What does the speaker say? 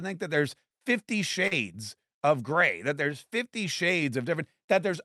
think that there's 50 shades of gray, that there's 50 shades of different, that there's